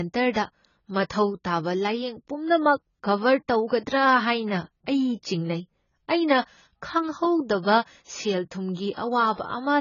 ꯁꯦꯟꯇꯔꯗ ꯃꯊꯧ ꯇꯥꯕ ꯂꯥꯢꯌꯦꯡ ꯄꯨꯝꯅꯃꯛ ꯀꯚꯔ ꯇꯧꯒꯗ꯭ꯔꯥ ꯍꯥꯏꯅ ꯑꯩ ꯆꯤꯡꯅꯩ꯫ ꯑꯩꯅ ꯈꯪꯍꯧꯗꯕ ꯁꯦꯜ ꯊꯨꯝꯒꯤ ꯑꯋꯥꯕ